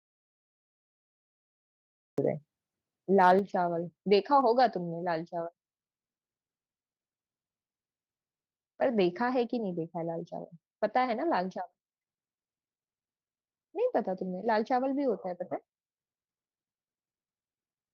मशहूर है लाल चावल देखा होगा तुमने लाल चावल पर देखा है कि नहीं देखा है लाल चावल पता है ना लाल चावल नहीं पता तुमने लाल चावल भी होता है पता